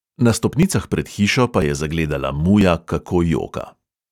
Na stopnicah pred hišo pa je zagledala muja, kako joka.